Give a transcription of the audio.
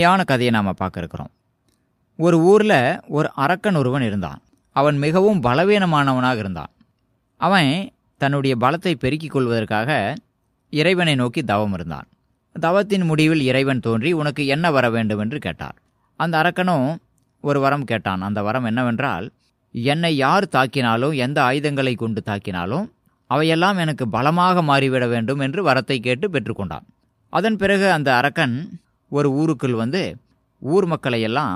கதையை நாம் பார்க்க ஒரு ஊரில் ஒரு அரக்கன் ஒருவன் இருந்தான் அவன் மிகவும் பலவீனமானவனாக இருந்தான் அவன் தன்னுடைய பலத்தை பெருக்கிக் கொள்வதற்காக இறைவனை நோக்கி தவம் இருந்தான் தவத்தின் முடிவில் இறைவன் தோன்றி உனக்கு என்ன வர வேண்டும் என்று கேட்டார் அந்த அரக்கனும் ஒரு வரம் கேட்டான் அந்த வரம் என்னவென்றால் என்னை யார் தாக்கினாலும் எந்த ஆயுதங்களை கொண்டு தாக்கினாலும் அவையெல்லாம் எனக்கு பலமாக மாறிவிட வேண்டும் என்று வரத்தை கேட்டு பெற்றுக்கொண்டான் அதன் பிறகு அந்த அரக்கன் ஒரு ஊருக்குள் வந்து ஊர் மக்களையெல்லாம்